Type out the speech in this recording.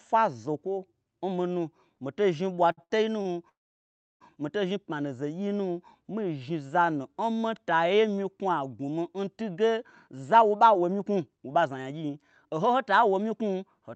n mi nu mitei zhni ɓwatei nu mitei zhni pmanu zegyii nu mii zhni zanu n mita ye myiknwu'agnwumin ntun ge zawo ɓa wo myiknwu woɓa zna nyagyi nyi. O ho nhota wo myiknwum